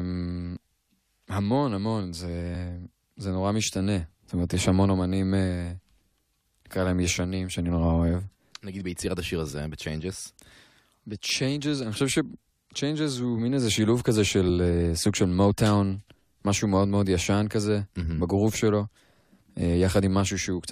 אמ, המון, המון, זה, זה נורא משתנה. זאת אומרת, יש המון אומנים, אה, נקרא להם ישנים, שאני נורא אוהב. נגיד ביצירת השיר הזה, ב-Changes? ב-Changes, אני חושב ש-Changes הוא מין איזה שילוב כזה של uh, סוג של מוטאון, משהו מאוד מאוד ישן כזה, mm-hmm. בגרוף שלו, uh, יחד עם משהו שהוא קצת